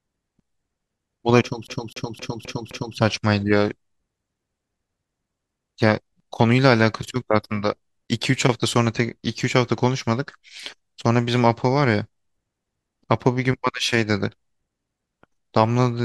Olay çok saçmaydı ya. Ya konuyla alakası yok aslında. iki üç hafta sonra tek 2-3 hafta konuşmadık. Sonra bizim Apo var ya. Apo bir gün bana şey dedi. Damla